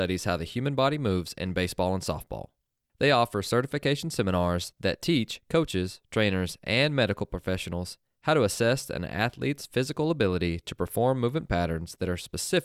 studies how the human body moves in baseball and softball. They offer certification seminars that teach coaches, trainers, and medical professionals how to assess an athlete's physical ability to perform movement patterns that are specific